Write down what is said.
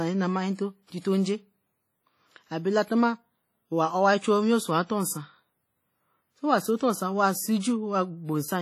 ra nama ntito, ntito nje abele tama owa ore wa chuen owiyo toan otor nsan. Towa see otor nsan owa see ju wa gbo nsanyor